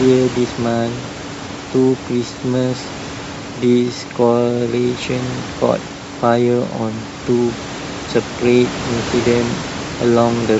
earlier this month two Christmas caught fire on two separate incidents along the